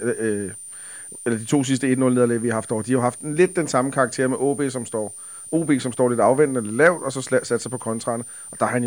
Øh, øh, eller de to sidste 1-0 nederlag, vi har haft over, de har haft en, lidt den samme karakter med OB, som står, OB, som står lidt afvendende lidt lavt, og så satte sig på kontrarne. Og der er han